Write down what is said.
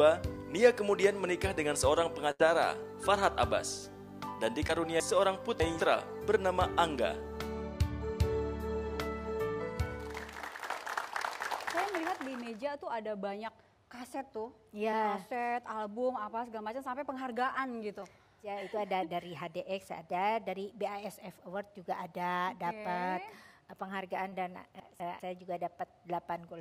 Nia kemudian menikah dengan seorang pengacara, Farhat Abbas, dan dikaruniai seorang putra bernama Angga. Saya melihat di meja tuh ada banyak kaset tuh, ya. kaset, album, apa segala macam sampai penghargaan gitu. Ya itu ada dari HDX ada, dari BASF Award juga ada, okay. dapat penghargaan dan uh, saya juga dapat 8